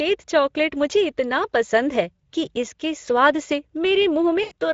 chocolate मुझे इतना पसंद है कि इसके स्वाद से मेरे मुह में